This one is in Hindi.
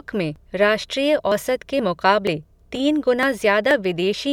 में राष्ट्रीय औसत के मुक़ाबले तीन गुना ज़्यादा विदेशी